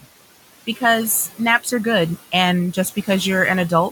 because naps are good. And just because you're an adult